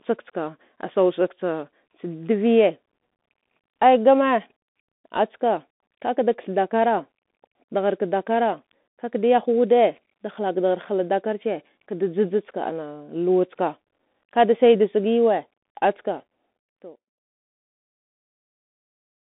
hujoje chka a sau sige che deviye ai gami a chka kaka de keth dakarra kuth daghar ka dakarra ka ka da yeh loɗe, da nhak veghar nla dakarra che kaɗe tata anna luwa chka ka sai de sege achka a to paɗ yu hgla guwa, high dagatha